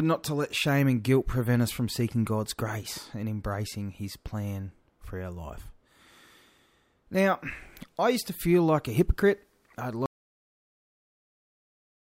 not to let shame and guilt prevent us from seeking God's grace and embracing His plan for our life. Now, I used to feel like a hypocrite. I had a lot like,